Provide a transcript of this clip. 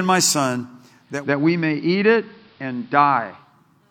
my son, that we may eat it and die.